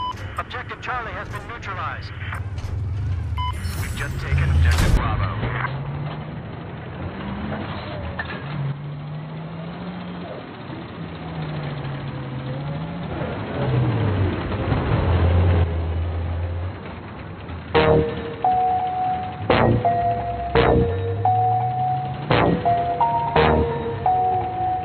Charlie has been neutralized. We've just taken